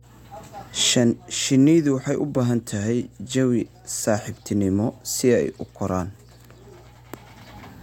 Shinnidu waxay u baahan tahay jawi saaxiibtinimo si ay u koraan.